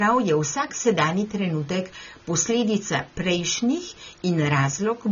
je vsak sedanji trenutek posledica prejšnjih in razlog